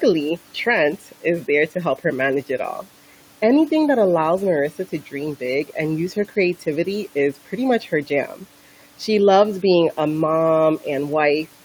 Luckily, Trent is there to help her manage it all. Anything that allows Marissa to dream big and use her creativity is pretty much her jam. She loves being a mom and wife,